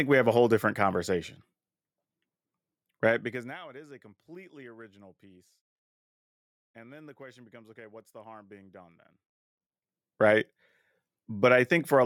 we have a whole different conversation. Right? Because now it is a completely original piece. And then the question becomes okay, what's the harm being done then? Right? But I think for a